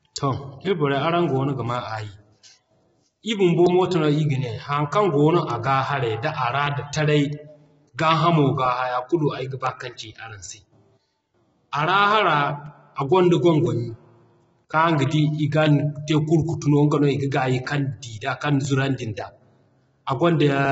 To ir borey araŋ goono ga maa aayi. Ii bumbo mooto no ii gane. Haŋ kaŋ goono aga haray d'a ra da taray, g'a hamo ga, haya kulu ay ga ba kan ci araŋ se. A ra hara a gonda gongoni kaŋ araŋ ga di i gan te kurkutu nga no iga gaayi kaŋ d'i da kaŋ zurandin da. A gonda